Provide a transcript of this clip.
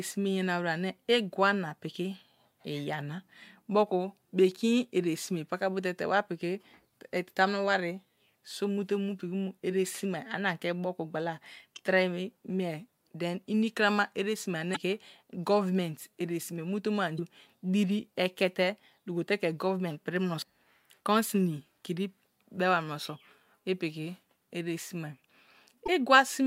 etesime yand wise ane igwa na piki nya na, moku bekin exesime pakabo te wa piki tamuno i wari sume te mu piki mu ere simai jane anihe moku gbala thi me mili ini kin ma ete sime ane piti gouern-ment efesime mu te mu ayu diri tke fe dugo te the government piri muno so konsumi kin bewa munose ipiki été simé igwa sime